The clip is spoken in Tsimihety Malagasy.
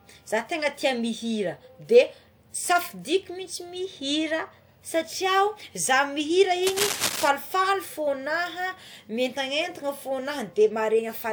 za tegna tia mihira de safidiko mihintsy mihira satria o zaha mihira igny falifaly fognaha mietagnetagna fogna agny de maharegny